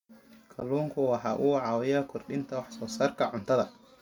Kalluunku waxa uu caawiyaa kordhinta wax soo saarka cuntada.